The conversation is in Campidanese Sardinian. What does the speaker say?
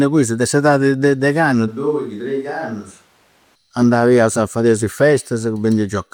cu issu de s'etadi de. Deghi annu, doighi, trighi annusu. Andau a ie si fadeusu i festasa, bendiu